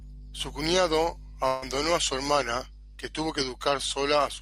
Su cuñado abandonó a su hermana, que tuvo que educar sola a su